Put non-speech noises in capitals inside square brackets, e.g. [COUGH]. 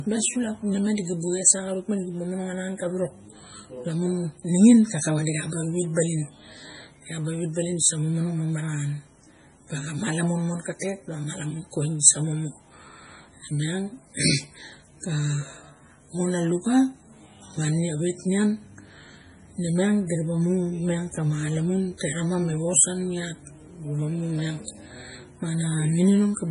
miang sulap dibu esak a rup ka urok lamun ningin di ka bu wet baling bu wet baling disa manogn maran maxa malamun mo kat tet ma malamun ka oin nemiang [NOISE] ka muin a luxa ganine wet nean nemiang de ra bu mu miang ka malamun te ramam me wos anung mana mininong ka